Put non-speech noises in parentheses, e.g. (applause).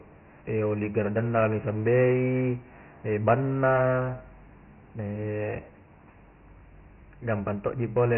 oli gardan na la ni sambei (hesitation) ban na gampang tokji pole